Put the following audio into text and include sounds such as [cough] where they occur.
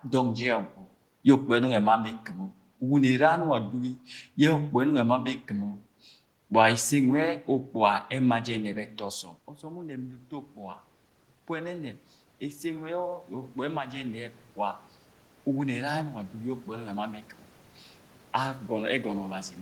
dong jẹ ẹgwu yẹ ukpuga ẹnung ẹma mọ ẹkɉmo uwuno ara yẹ anung adigi ye okpuga ẹnung ẹma mọ ekɉmo, wa ise ngẹ okpuga ema jẹ ẹnẹp ẹta ọsọm, ọsọm unẹp ni uta ukpuga, wa ise ngẹ okpuga ema jẹ ẹnẹp ẹta ọsọm, ọsọm unẹp ni uta ukpuga, ukpuga ẹnẹnẹp, ise nwẹ yẹ ukpuga ẹma ẹnẹp wa, uwuno era ya anung adugi ye ukpuga ẹnung ẹma mọ ekɉmo [hesitation] ẹgọnọ obazi